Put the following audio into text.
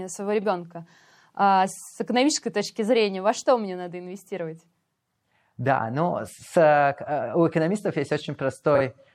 своего ребенка, а, с экономической точки зрения, во что мне надо инвестировать? Да, ну, с, у экономистов есть очень простой